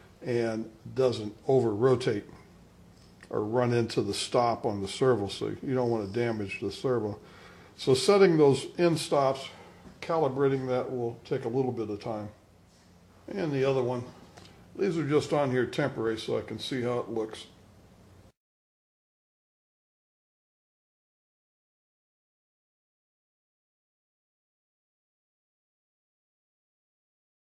and doesn't over rotate or run into the stop on the servo. So you don't want to damage the servo. So setting those end stops calibrating that will take a little bit of time. And the other one, these are just on here temporary so I can see how it looks.